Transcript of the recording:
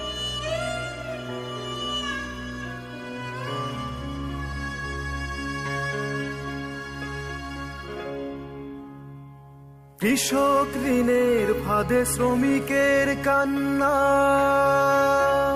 কৃষক ঋণের ফাঁদে শ্রমিকের কান্না